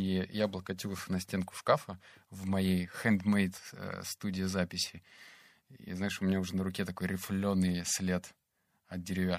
И я облокотился на стенку шкафа в моей handmade э, студии записи. И знаешь, у меня уже на руке такой рифленый след от деревяшки.